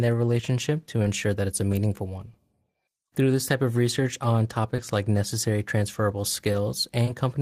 that relationship to ensure that it's a meaningful one. Through this type of research on topics like necessary transferable skills and company